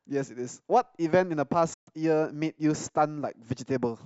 yes it is what event in the past year make you stun like vegetable